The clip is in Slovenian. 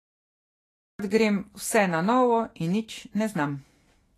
grem vse na novo in nič ne znam.